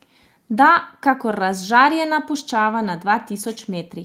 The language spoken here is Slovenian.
Da, kakor razžarjena puščava na dva tisoč metrih!